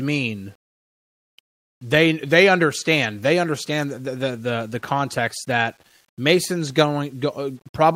mean they they understand they understand the the the, the context that Mason's going go, uh,